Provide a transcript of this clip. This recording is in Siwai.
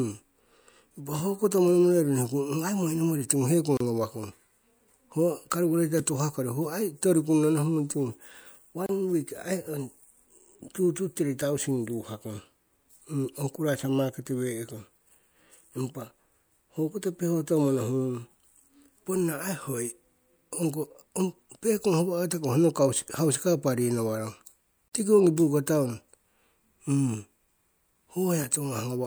tiri tausen. One week ai ong tuu oo tiri tausen ruhakong ho kuraisa makete we'kong impa ho koto pihotomo nohu ngung ong howo pekong ata'kong ho nong haus kapa rinawarong tiki ongi buka town. Ho hiya tiwo ngawah